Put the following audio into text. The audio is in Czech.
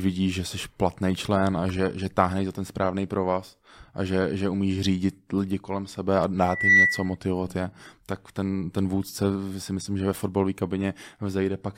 vidí, že jsi platný člen a že, že táhneš za ten správný pro vás a že, že umíš řídit lidi kolem sebe a dát jim něco, motivovat je, tak ten, ten vůdce si myslím, že ve fotbalové kabině vzejde pak